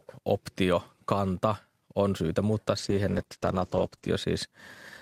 NATO-optio kanta on syytä muuttaa siihen, että tämä NATO-optio siis